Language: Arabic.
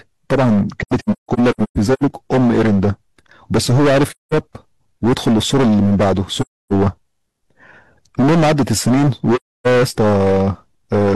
طبعا كلت الناس كلها بما في ذلك ام إرندا بس هو عارف يهرب ويدخل للسور اللي من بعده السور جوه المهم عدت السنين وإرندا يا اسطى آه،